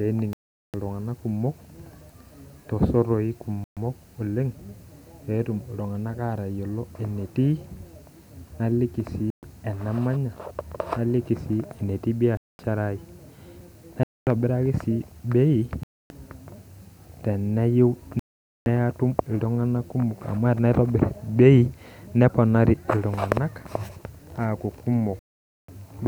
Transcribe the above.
pee ening' iltung'anak kumok, tosotoik kumok oleng', pee etum iltung'anak atayiolou enetii, naliki sii enamanya, naliki sii enetii biashara aai, naitobiraki sii bei teneyiou natum iltung'anak kumok amu ore tenaitobir bei, neponaari iltung'anak aaku kumok